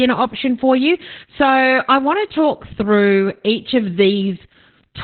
an option for you. So I want to talk through each of these